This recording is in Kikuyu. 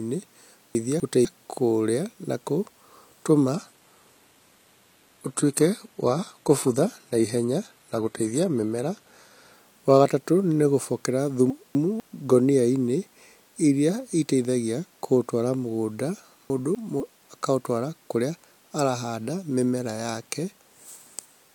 gũteithia kũrĩa na gũtũma, ũtuĩke wa kũbutha naihenya na gũteithia mĩmera. Wa gatatũ nĩ gũbokera thumu ngũnia-inĩ irĩa iteithagia gũtwara mũgũnda, mũndũ akaũtwara kũrĩa arahanda mĩmera yake.